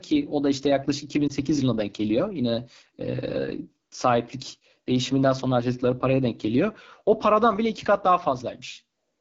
ki o da işte yaklaşık 2008 yılına denk geliyor. Yine e, sahiplik değişiminden sonra harcadıkları paraya denk geliyor. O paradan bile iki kat daha fazlaymış.